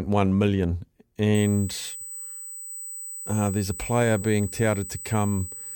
million. And uh, there's a player being touted to come